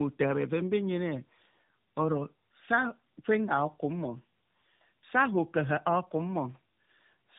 mmotar bheven benjene, oro sa fem a hokum, sa hokaha hakum,